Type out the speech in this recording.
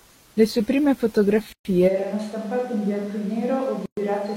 Le sue prime fotografie erano stampate in bianco e nero o virate